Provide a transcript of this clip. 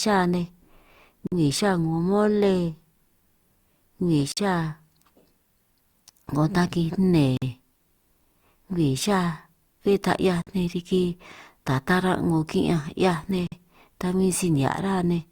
xa nej ngwii xa 'ngo mole ngwii xa 'ngo ta'kinj nnee, ngwii xa bé ta' 'hiaj nej riki ta taran' 'ngo ki'ñanj 'hiaj nej, ta bin si nihia' rá nej